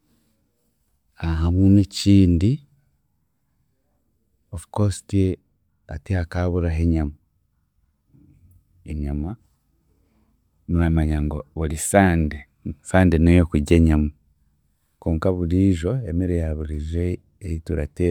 hamu n'ekindi of course tihakaaburaho enyama, enyama muramanya ngu buri sande, sande n'ey'okurya enyama konka buriijo emere ya buriiijo ei turateeka